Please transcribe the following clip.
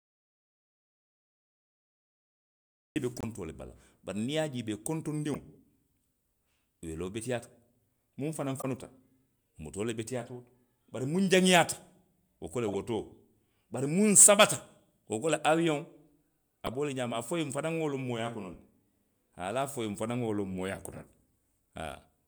be kontoo le bala. Bari niŋ i ye a juubee, kontindiŋo, weloo beteyaata. muŋ fanaŋ fanuta. motoo le beteyaata wo to, bari muŋ jawayaata. wo ko le otoo. bari muŋ sabata. wo ko le aawiyoŋo, a be wo le ňaama. a fo i ye nfanaŋ nŋa wo loŋ mooyaa kono le. Ali a fo i ye nfanaŋ nŋa wo loŋ mooyaa kono le, haa.